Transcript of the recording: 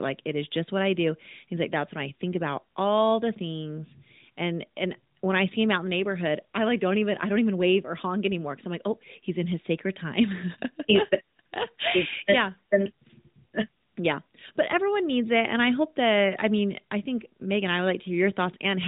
like, it is just what I do. He's like, that's when I think about all the things, and and when I see him out in the neighborhood, I like don't even I don't even wave or honk anymore because I'm like, oh, he's in his sacred time. yeah. yeah. But everyone needs it. And I hope that, I mean, I think, Megan, I would like to hear your thoughts and